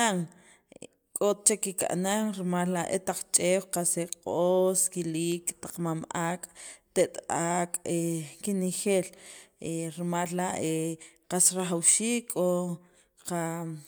k'ot chek kika'nan, rimal la' e taq ch'eew qas e q'os kiliik, taq mam ak', te't ak' em kinejeel, he rimal la' he qas rajawxiik k'o qa